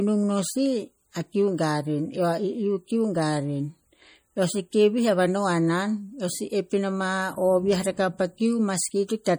nung no si, a kiu garen, eo a i'iuh kiu garen. Eo seke vih ava no hanan, eo si epina ma o viah rakah pa kiu maski ito ikta